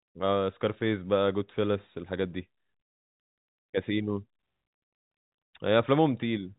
آه سكارفيس بقى جود فيلس الحاجات دي كاسينو هي افلامهم تقيل